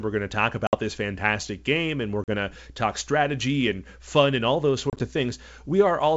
we're going to talk about this fantastic game, and we're going to talk strategy and fun and all those sorts of things, we are